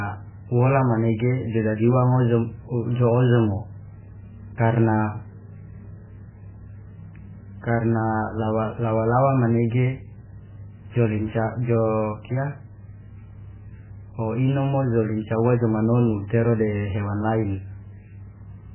wola manege jo dadi uwa ngojom jo ojomo karna karna lawa lawa lawa manege jo linca jo kia o inomo jo linca uwa joma nonu tero de hewan lain